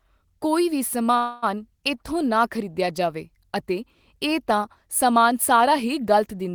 ਕੋਈ ਵੀ ਸਮਾਨ ਇੱਥੋਂ ਨਾ ਖਰੀਦਿਆ ਜਾਵੇ ਅਤੇ ਇਹ ਤਾਂ ਸਮਾਨ ਸਾਰਾ ਹੀ ਗਲਤ ਦਿੰਦੇ